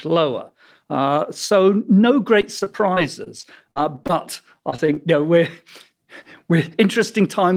lower. Uh, so, no great surprises. Uh, but I think you know, we're, we're interesting times